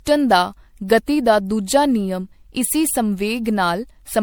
Newton ਦਾ ਗਤੀ ਦਾ ਦੂਜਾ ਨਿਯਮ ਇਸੀ ਸੰਵੇਗ ਨਾਲ